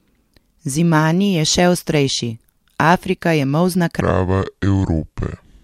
Zimani je še ostrejši: 'Afrika je molzna krava Evrope.